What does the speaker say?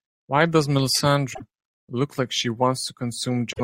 Why does Melissandre look like she wants to consume